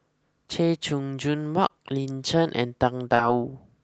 Chay Jung Jun Mark Lin Chen and Tang Da Wu